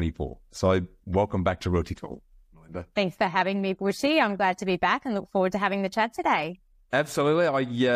24. So welcome back to Realty Talk. Melinda. Thanks for having me, Bushy. I'm glad to be back and look forward to having the chat today. Absolutely. I